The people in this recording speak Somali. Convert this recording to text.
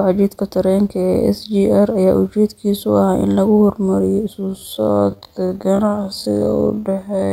jidka tareenka ee SGR ayaa ujeedkiisu ahaa in lagu horumariyo isu socodka iyo ganacsiga u dhexeeya